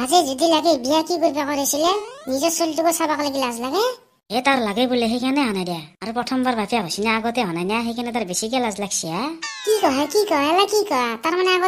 লাজে যদি লাগে বিয়া কি কৰিব কৰিছিলে নিজৰ চলিটোকো চাবাক লাগি লাজ লাগে এ তাৰ লাগে বোলে সেইকাৰণে আনাই দে আৰু প্ৰথমবাৰ বাপিয়া হৈছে আগতে অনাই না সেইকাৰণে তাৰ বেছিকে লাজ লাগছে হা কি কয় কি কয় এলা কি কয় তাৰ মানে আগতে